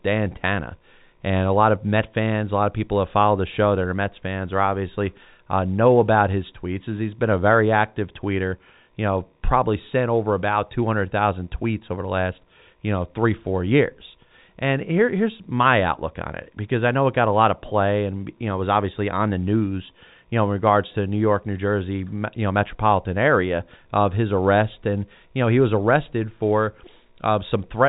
Dan Tana. And a lot of Met fans, a lot of people that follow the show that are Mets fans, are obviously uh, know about his tweets. As he's been a very active tweeter, you know, probably sent over about 200,000 tweets over the last, you know, three four years. And here, here's my outlook on it because I know it got a lot of play, and you know it was obviously on the news, you know, in regards to New York, New Jersey, you know, metropolitan area of his arrest, and you know he was arrested for uh, some threatening